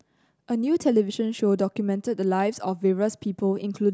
a new television show documented the lives of various people including